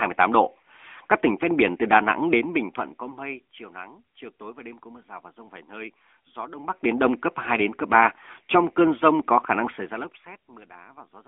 28 độ. Các tỉnh ven biển từ Đà Nẵng đến Bình Thuận có mây, chiều nắng, chiều tối và đêm có mưa rào và rông vài nơi, gió đông bắc đến đông cấp 2 đến cấp 3. Trong cơn rông có khả năng xảy ra lốc xét, mưa đá và gió